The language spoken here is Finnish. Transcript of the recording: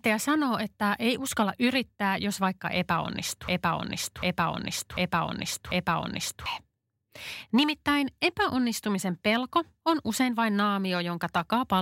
sanoo, että ei uskalla yrittää, jos vaikka epäonnistuu. Nimittäin epäonnistumisen pelko on usein vain naamio, jonka takaa